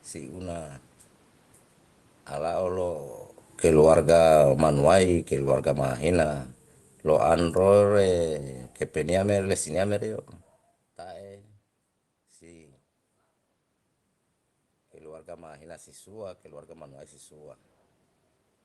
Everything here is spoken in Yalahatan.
Si una ala olo keluarga manuwai keluarga ma'ahina lo an rore kepenia mele sinia merio. Ta'e si keluarga ma'ahina si sua keluarga manuwai si sua.